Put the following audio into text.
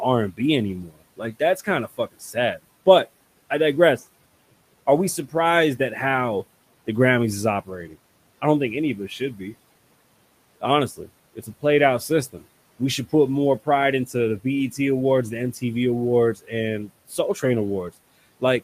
R and B anymore. Like that's kind of fucking sad. But I digress. Are we surprised at how the Grammys is operating? I don't think any of us should be. Honestly, it's a played out system. We should put more pride into the BET Awards, the MTV Awards, and Soul Train Awards. Like,